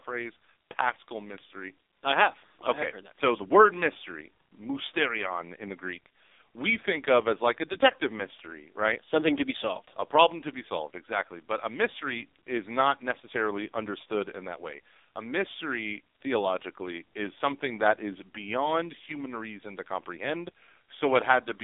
phrase, Paschal mystery? I have. I okay. Have so phrase. the word mystery, mysterion in the Greek, we think of as like a detective mystery, right? Something to be solved. A problem to be solved, exactly. But a mystery is not necessarily understood in that way. A mystery, theologically, is something that is beyond human reason to comprehend, so it had to